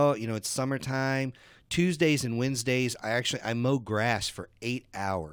you know, it's summertime. Tuesdays and Wednesdays, I actually I mow grass for eight hours